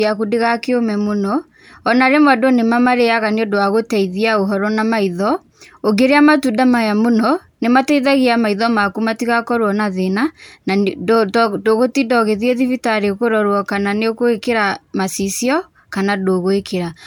yaku ndĩgakĩũme mũno, ona rĩmwe andũ nĩmamarĩaga nĩ ũndũ wa gũteithia ũhoro na maitho, ũngĩrĩa matunda maya mũno, nĩmateithagia maitho maku matigakorwo na thĩna na ndũgũtinda ũgĩthiĩ thibitarĩ kũrorwo kana nĩũgwĩkĩra macicio, kana ndũgwĩkĩra.